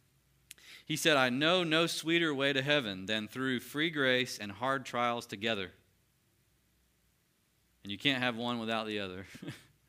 He said, I know no sweeter way to heaven than through free grace and hard trials together. And you can't have one without the other.